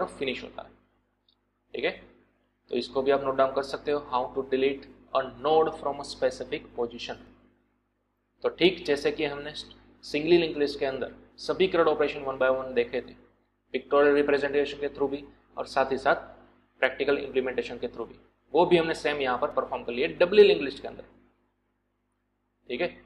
finish होता है ठीक है तो इसको भी आप नोट डाउन कर सकते हो how to delete a node from a specific position तो ठीक जैसे कि हमने सिंगली लिंक लिस्ट के अंदर सभी crud operation one by one देखे थे पिक्टोरियल रिप्रेजेंटेशन के थ्रू भी और साथ ही साथ प्रैक्टिकल इंप्लीमेंटेशन के थ्रू भी वो भी हमने सेम यहाँ पर परफॉर्म कर लिए डबली लिंक लिस्ट के अंदर ठीक है